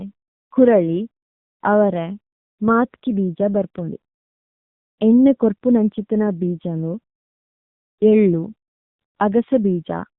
കുരളി, അവരെ, മാത്കി ബിജാ ബര്പുനു। എണ്ണെ കൊര്പു നംചിത്തന ബിജനു എള്ളു, അഗസബിജാ,